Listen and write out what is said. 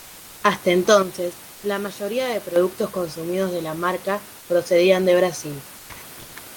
Hasta entonces, la mayoría de productos consumidos de la marca procedían de Brasil.